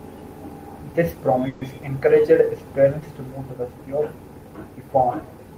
This promise encouraged his parents to move to the city of Isfahan.